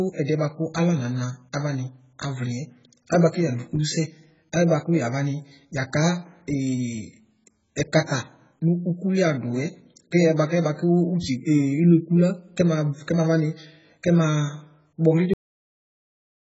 ala nana avanu avliyɛ abʋkʋ yadʋ ʋkʋlʋ sɛ abʋakʋ yavani yaka ɛkata nʋkʋli adʋɛ kvyɛ bʋakɛ bʋakʋ utsre iliekʋ la kena rami kena kpɔxli